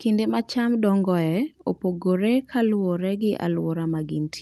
Kinde ma cham dongoe opogore kaluwore gi alwora ma gintie.